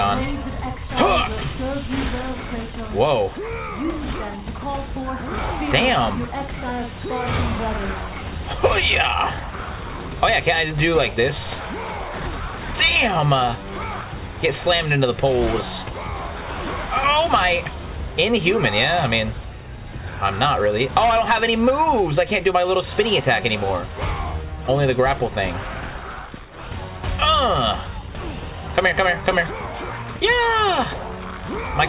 on. Whoa. Damn. Oh yeah. Oh yeah. Can I do like this? Damn. Uh, get slammed into the poles. Oh my. Inhuman. Yeah. I mean. I'm not really. Oh, I don't have any moves. I can't do my little spinning attack anymore. Only the grapple thing. Uh, come here, come here, come here. Yeah! My